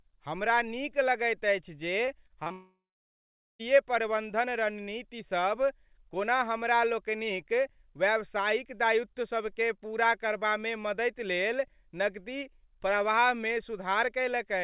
हमरा नीक लगैत अछि जे हमरा वित्तीय प्रबन्धन रणनीतिसभ कोना हमरा लोकनिक व्यावसायिक दायित्वसभकेँ पूरा करबामे मदति लेल नकदी प्रवाहमे सुधार कएलक